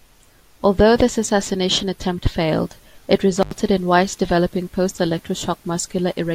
Although this assassination attempt failed, it resulted in Weis developing post-electroshock muscular